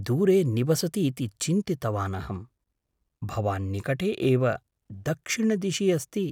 दूरे निवसति इति चिन्तितवान् अहम्। भवान् निकटे एव दक्षिणदिशि अस्ति। स्थानीयः।